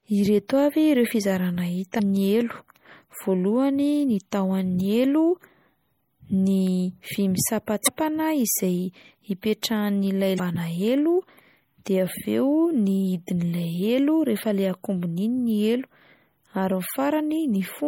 Ireto avy ireo fizarana hita amin'ny elo: voalohany ny tahon'ny elo, ny vy misampantsampana izay ipetrahan'ilay lambanà elo, de avy eo ny hidin'ilay elo rehefa 'lay hakombona iny ny elo, ary ny farany ny